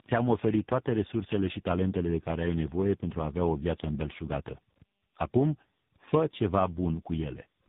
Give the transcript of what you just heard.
ți-am oferit toate resursele și talentele de care ai nevoie pentru a avea o viață îmbelșugată. Acum, fă ceva bun cu ele.